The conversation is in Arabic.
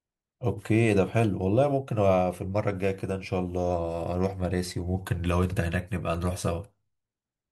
اوكي ده حلو والله ممكن أ- في المرة الجاية كده ان شاء الله اروح مراسي وممكن لو انت هناك نبقى نروح سوا